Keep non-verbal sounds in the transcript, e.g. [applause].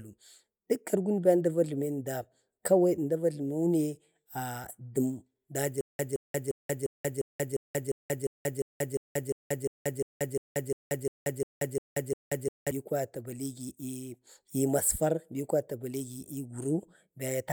[hesitation] dək əmdi bumdi əmda va jləmu, kawai əmda va jlumu ne [hesitation] dəm dajan bi kwaya ta barigi [hesitation] i masfar bi kwaya ta barigi i guru, ya